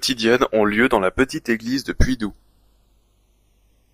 quotidiennes ont lieu dans la petite église de Puidoux.